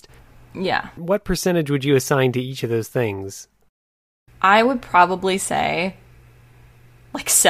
yeah what percentage would you assign to each of those things i would probably say like